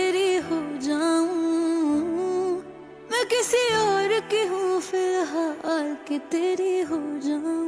तेरी हो जाऊं मैं किसी और की हूँ फिलहाल कि तेरी हो जाऊं